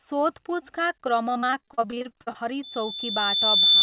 सोधपुछका क्रममा कबिर प्रहरी चौकीबाट भाग्छन्।